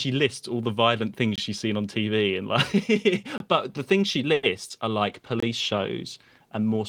she lists all the violent things she's seen on TV and like, but the things she lists are like police shows and more sort